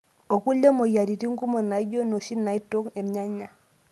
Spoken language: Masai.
Okulie moyiaritin kumok naaijio nnoshi naaitok irnyanya.